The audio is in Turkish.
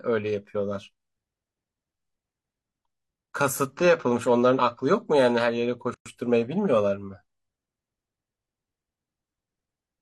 öyle yapıyorlar. Kasıtlı yapılmış. Onların aklı yok mu yani her yere koşturmayı bilmiyorlar mı?